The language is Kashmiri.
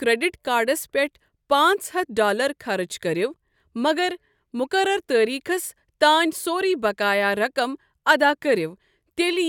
کرٛیٚڈِٹ کارڈٕس پیٚٹھٕ پانٛژ ہتھ ڈالر خرٕچ کٔرِو مگر مُقرر تٲریٖخس تانۍ سورُے بقایا رَقم اَدا کٔرِو، تیٚلہ